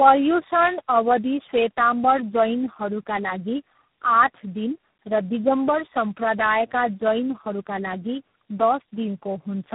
पर्युषण अवधि श्वेताम्बर जैनहरूका लागि आठ दिन र दिगम्बर सम्प्रदायका जैनहरूका लागि दस दिनको हुन्छ।